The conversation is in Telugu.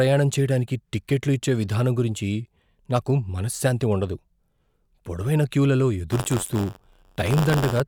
ప్రయాణం చేయడానికి టికెట్లు ఇచ్చే విధానం గురించి నాకు మనశ్శాంతి ఉండదు, పొడవైన క్యూలలో ఎదురుచూస్తూ టైం దండగ